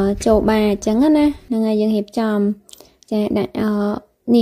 ចូលបាអញ្ចឹងណាហ្នឹងហើយយើងរៀបចំចាដាក់អឺនេ